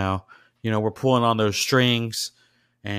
now. You know, we're pulling on those strings